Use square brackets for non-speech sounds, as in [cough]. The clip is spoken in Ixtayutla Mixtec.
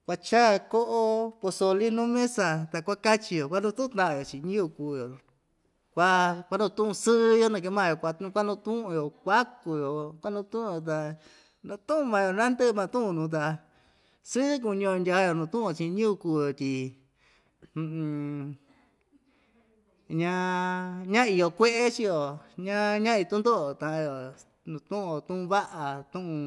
kuachaa ko'o pozoli nu mesa ta kuakachi‑yo kuanatu'un ta'an‑yo chi'in ñɨvɨ kuu‑yo kua kuanatu'un sɨɨ‑yo nakee maa‑yo [unintelligible] kuanatu'un‑yo kuáku‑yo kuanatu'un‑yo ta natu'un maa‑yo nandɨ'ɨ ma tu'un nuu ta sɨɨ kuñi‑yo ndya‑yo natu'un‑yo chi'in ñɨvɨ kuu‑yo tyi [hesitation] ña ña iyo kue'e chi‑yo ña ña'ñi tundo'o ta'an‑yo natu'un‑yo tu'un va'a tu'un